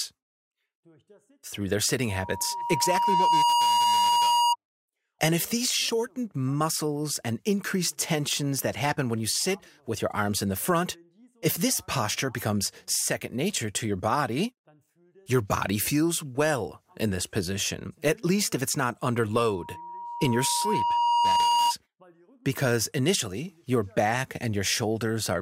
Through their sitting habits, exactly what we explained a minute ago. And if these shortened muscles and increased tensions that happen when you sit with your arms in the front, if this posture becomes second nature to your body, your body feels well in this position, at least if it's not under load, in your sleep, that is. Because initially, your back and your shoulders are